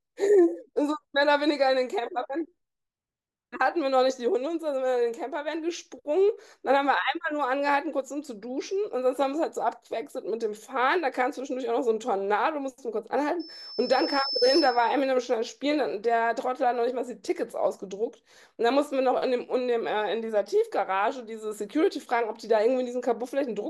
so mehr oder weniger in den Camper hatten wir noch nicht die Hunde und so, sind wir in den Campervan gesprungen. Dann haben wir einmal nur angehalten, kurz um zu duschen. Und sonst haben wir es halt so abgewechselt mit dem Fahren. Da kam zwischendurch auch noch so ein Tornado, mussten kurz anhalten. Und dann kamen wir hin, da war Eminem schon am Spielen. Dann, der Trottel hat noch nicht mal die Tickets ausgedruckt. Und dann mussten wir noch in dem, in dem, äh, in dieser Tiefgarage diese Security fragen, ob die da irgendwie in diesem Kabuff vielleicht einen